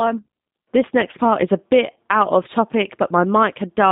I'm. This next part is a bit out of topic, but my mic had died